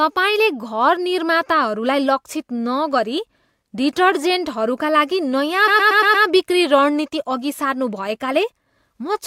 तपाईँले घर निर्माताहरूलाई लक्षित नगरी डिटर्जेन्टहरूका लागि नयाँ बिक्री रणनीति अघि सार्नु भएकाले म